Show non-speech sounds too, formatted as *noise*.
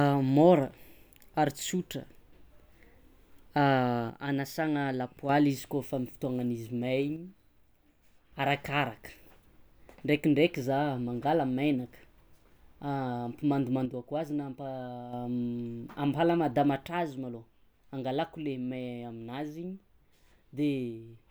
*hesitation* mora ary tsotra *hesitation* anasagna lapoaly izy kôfa amy fotoagnan'izy may igny, arakaraka: ndraikindraiky zaha mangala mainaka *hesitation* ampimandomandoako azy na mpa- *hesitation* ampalamadamatra azy malaoha angalako le may aminazy igny, de